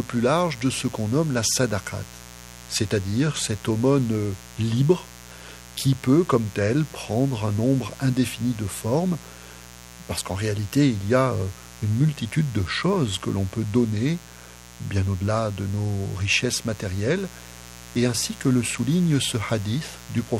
plus large de ce qu'on nomme la sadaqat, c'est-à-dire cette aumône libre qui peut, comme telle, prendre un nombre indéfini de formes, parce qu'en réalité, il y a euh, une multitude de choses que l'on peut donner, bien au-delà de nos richesses matérielles, et ainsi que le souligne ce hadith du